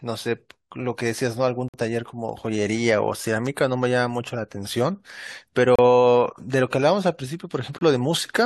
no sé, p- lo que decías, ¿no? Algún taller como joyería o cerámica no me llama mucho la atención, pero de lo que hablábamos al principio, por ejemplo, de música,